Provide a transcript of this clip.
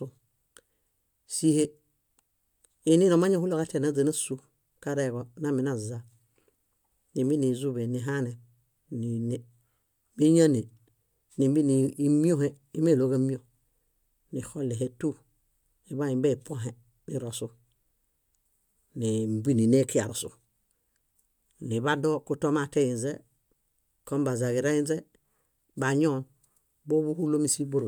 síhe. Iinino máñahulo katia naźa násu kareġo, námbie nazza, nímbie nízuḃen nihanen níne. Míñane, nímbie nímiohe, íi meɭo ġámio, néxolehe tú aḃaan nímbie ipuõhe, nirosu nímbie níne kairosu. Niḃado kutomateinźe, kom bazaġirainźe, bañoon bábuhulomi síborotis,